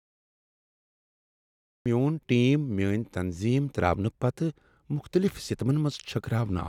میون ٹیم میانۍ تنظیم تراونہٕ پتہٕ مختلف سمتن منٛز چھكراونٕہ